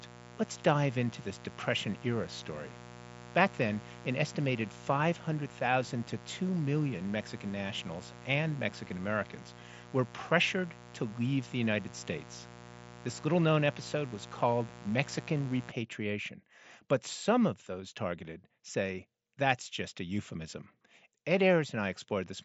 let's dive into this Depression era story. Back then, an estimated 500,000 to 2 million Mexican nationals and Mexican Americans were pressured to leave the United States. This little known episode was called Mexican Repatriation, but some of those targeted say that's just a euphemism. Ed Ayers and I explored this